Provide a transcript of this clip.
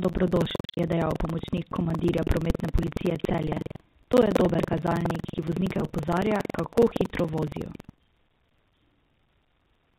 dobrodošli, je dejal pomočnik komandirja Prometne policije Celje: "To je dober kazalnik, ki voznike opozarja, kako hitro vozijo.